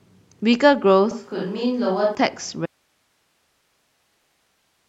weaker growth could mean lower tax